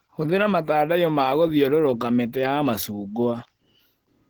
Hũthĩra matandaiyo magũthiũrũrũka mĩtĩ ya macungwa.